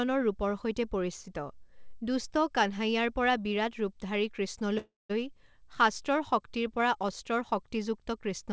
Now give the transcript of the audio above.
ধৰণৰ ৰূপৰ সৈতে পৰিচিত, দুষ্ট কানহাইয়াৰ পৰা বিৰাট ৰূপধাৰী কৃষ্ণলৈ, শাস্ত্ৰৰ শক্তিৰ পৰা অস্ত্ৰৰ শক্তিযুক্ত